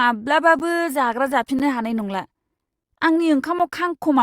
माब्लाबाबो जाग्रा जाफिन्नो हानाय नंला, आंनि ओंखामाव खांखमा